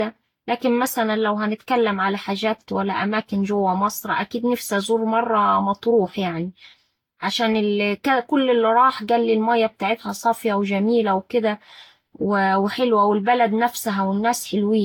لكن مثلا لو هنتكلم على حاجات ولا أماكن جوا مصر أكيد نفسى أزور مرة مطروح يعني. عشان كا كل اللي راح قالي الميا بتاعتها صافية وجميلة وكدا وحلوة والبلد نفسها والناس حلوين